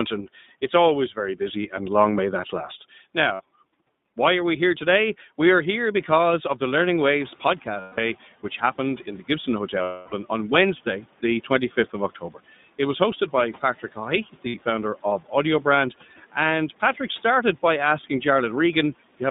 And it's always very busy, and long may that last. Now, why are we here today? We are here because of the Learning Waves podcast day, which happened in the Gibson Hotel Dublin on Wednesday, the 25th of October. It was hosted by Patrick High, the founder of Audiobrand. And Patrick started by asking Jarlath Regan, if you